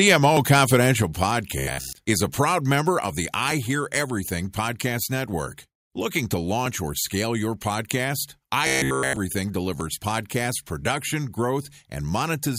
CMO Confidential Podcast is a proud member of the I Hear Everything Podcast Network. Looking to launch or scale your podcast? I Hear Everything delivers podcast production, growth, and monetization